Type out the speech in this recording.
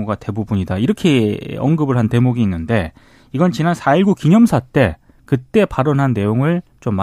대부분이다. 이렇게 언급을 한 대목이 있는데 이건 지난 4.19 기념사 때 그때 발언한 내용을 좀